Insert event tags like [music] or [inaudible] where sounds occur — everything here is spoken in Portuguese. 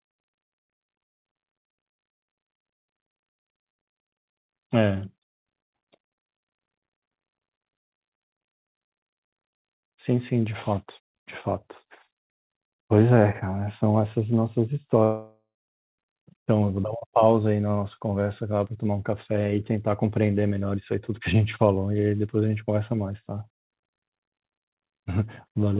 É, sim, sim, de fato, de fato. Pois é, cara, são essas nossas histórias, Então, eu vou dar uma pausa aí na nossa conversa, cara, para tomar um café e tentar compreender melhor isso aí tudo que a gente falou. E aí depois a gente conversa mais, tá? [laughs]